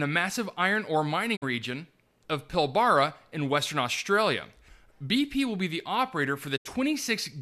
the massive iron ore mining region of Pilbara in Western Australia. BP will be the operator for the 26